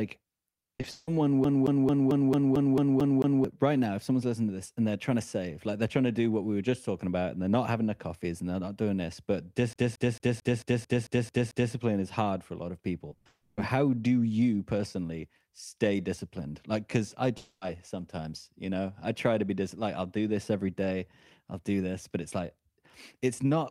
like, if someone were right now, if someone's listening to this and they're trying to save, like they're trying to do what we were just talking about, and they're not having their coffees and they're not doing this, but discipline is hard for a lot of people. mm. how do you personally stay disciplined? Like, because I try sometimes, you know, I try to be dis- like I'll do this every day, I'll do this, but it's like, it's not